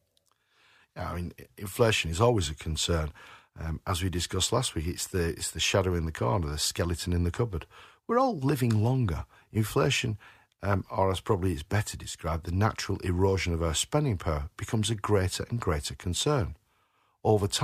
I mean, inflation is always a concern. Um, as we discussed last week, it's the it's the shadow in the corner, the skeleton in the cupboard. We're all living longer. Inflation, um, or as probably it's better described, the natural erosion of our spending power becomes a greater and greater concern. Over